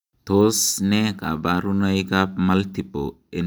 Tos nee koborunoikab Multiple